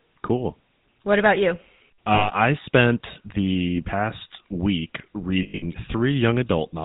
cool. What about you? Uh, I spent the past week reading three young adult